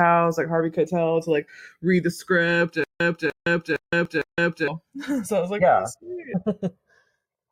house like harvey keitel to like read the script and cool so i was like oh, yeah oh,